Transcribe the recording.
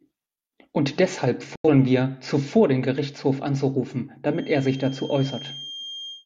Und deshalb fordern wir, zuvor den Gerichtshof anzurufen, damit er sich dazu äußert.